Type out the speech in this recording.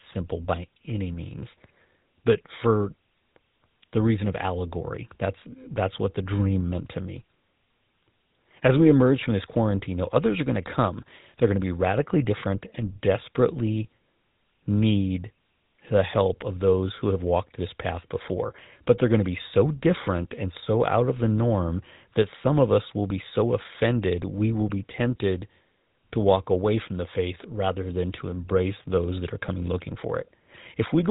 simple by any means, but for the reason of allegory. That's, that's what the dream meant to me. As we emerge from this quarantine, though, others are going to come. They're going to be radically different and desperately need the help of those who have walked this path before. But they're going to be so different and so out of the norm that some of us will be so offended, we will be tempted to walk away from the faith rather than to embrace those that are coming looking for it. If we go